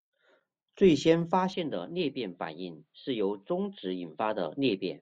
最先发现的裂变反应是由中子引发的裂变